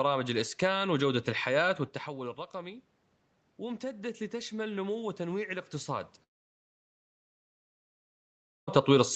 برامج الإسكان وجودة الحياة والتحول الرقمي وامتدت لتشمل نمو وتنويع الاقتصاد وتطوير